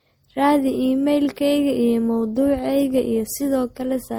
raadi iimaylkayga iyo mawduucayga iyo sidoo kale